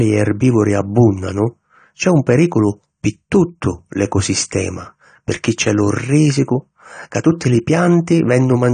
erbìvori abbùnnanu, c’è un perìculu pi tuttu l’ecosistema pirchì c’è lu rìsicu ca tutti li pianti vennu